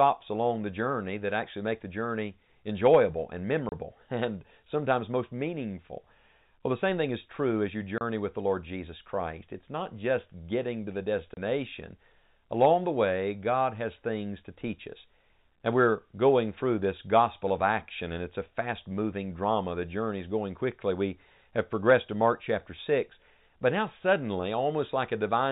stops along the journey that actually make the journey enjoyable and memorable and sometimes most meaningful. Well, the same thing is true as you journey with the Lord Jesus Christ. It's not just getting to the destination. Along the way, God has things to teach us. And we're going through this gospel of action, and it's a fast moving drama. The journey's going quickly. We have progressed to Mark chapter 6. But now, suddenly, almost like a divine